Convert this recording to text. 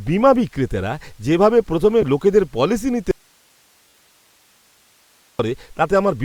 বীমা বিক্রেতারা যেভাবে প্রথমে লোকেদের পলিসি নিতে করে, তাতে আমার